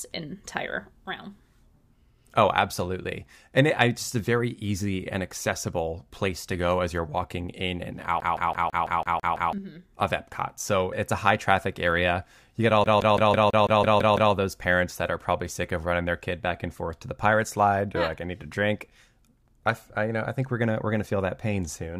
entire realm Oh, absolutely. And it, it's a very easy and accessible place to go as you're walking in and out mm-hmm. of Epcot. So it's a high traffic area. You get all those parents that are probably sick of running their kid back and forth to the pirate slide. They're yeah. like, I need to drink. I, I, you know, I think we're gonna we're gonna feel that pain soon.